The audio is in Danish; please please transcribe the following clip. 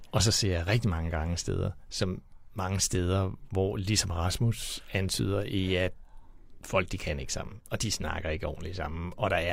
Og så ser jeg rigtig mange gange steder, som mange steder, hvor ligesom Rasmus antyder i, at folk de kan ikke sammen, og de snakker ikke ordentligt sammen, og der er